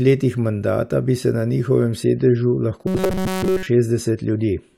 letih mandata bi se na njihovem sedežu lahko zamenjalo šestdeset ljudi.